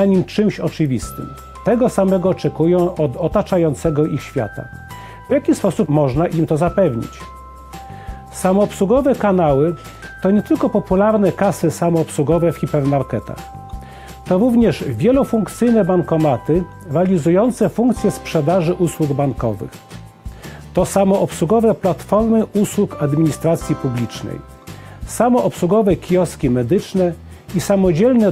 nim czymś oczywistym. Tego samego oczekują od otaczającego ich świata. W jaki sposób można im to zapewnić? Samoobsługowe kanały to nie tylko popularne kasy samoobsługowe w hipermarketach. To również wielofunkcyjne bankomaty realizujące funkcje sprzedaży usług bankowych. To samoobsługowe platformy usług administracji publicznej, samoobsługowe kioski medyczne i samodzielny